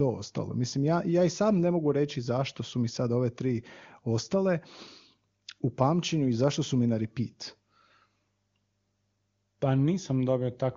ostalo? Mislim, ja, ja i sam ne mogu reći zašto su mi sad ove tri ostale u pamćenju i zašto su mi na repeat. Pa nisam dobio takve